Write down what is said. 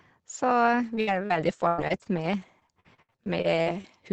Så vi er veldig fornøyd med med